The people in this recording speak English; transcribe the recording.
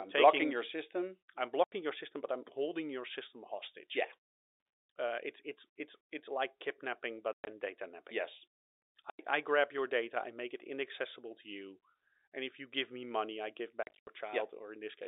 I'm, I'm taking, blocking your system. I'm blocking your system, but I'm holding your system hostage. Yeah. Uh, it's it's it's it's like kidnapping, but then data napping. Yes. I, I grab your data, I make it inaccessible to you, and if you give me money, I give back your child, or in this case,